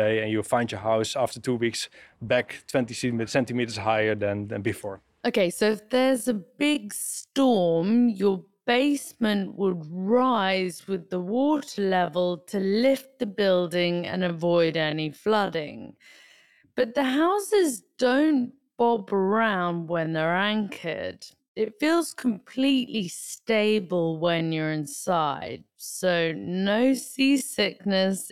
and you find your house after two weeks back 20 centimeters higher than, than before. Okay, so if there's a big storm, your basement would rise with the water level to lift the building and avoid any flooding. But the houses don't bob around when they're anchored. It feels completely stable when you're inside, so no seasickness